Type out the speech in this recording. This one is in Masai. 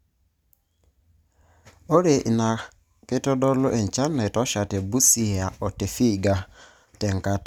ore naa akeitodolu enchan naitosha te busia o te vihiaga te nkata